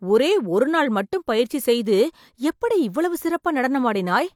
ஒரே ஒரு நாள் மட்டும் பயிற்சி செய்து எப்படி இவ்வளவு சிறப்பா நடனம் ஆடினாய்